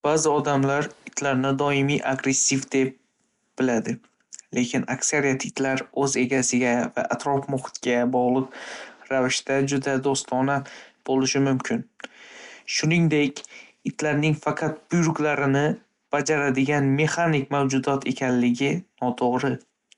Ba’zi odamlar itlarni doimo agressiv deb biladi. Lekin aksariyat itlar o‘z egasiga va atrof-muhitiga bog‘liq ravishda juda do‘stona bo‘lishi mumkin. Shuningdek, itlarning faqat buyruqlarni bajaradigan mexanik mavjudot ekanligi noto‘g‘ri.